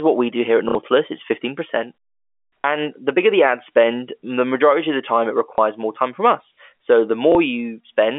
what we do here at Nautilus. It's 15%. And the bigger the ad spend, the majority of the time it requires more time from us. So the more you spend,